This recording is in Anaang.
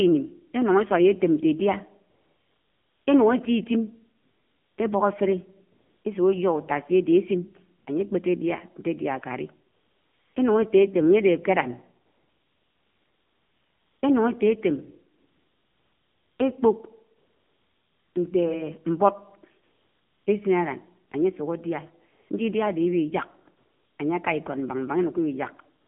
inim ésói étém nte édià, énùñ étitim, ébòk áfèrè esuk éjiók ùtási ádè ésin ányè kpèkè áduá nte ádiá ganĩ, énùñ ététém ányè dèb kè áblán énúñ ététém, ékpok nté mbùd ésin ádán ányè sùk ádiá, ndidiá, ibihi yák ányè ka ikòd mbàñ mbáñ iyinho ibiyák.